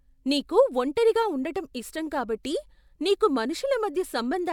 నీకు ఒంటరిగా ఉండటం ఇష్టం కాబట్టి నీకు మనుషుల మధ్య సంబంధాలు